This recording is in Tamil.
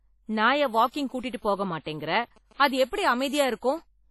நாய வாக்கிங் கூட்டிட்டு போக மாட்டேங்கிற, அது எப்படி அமைதியா இருப்பான்?